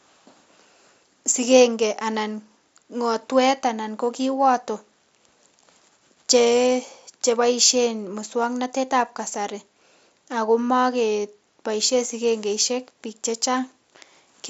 sigenge anan ng'otwet anan ko kiwoto cheboishen muswaknatet ab kasari ago mogeboishen sigengeishek biik che chang